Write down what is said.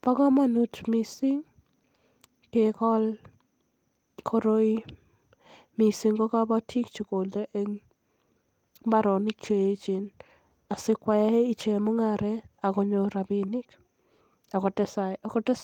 Bo kamanut missing' kegol koroi missing' ko kobotik konde mbaronik cheyechen asikoyae ichek mung'aret akonyor rapinik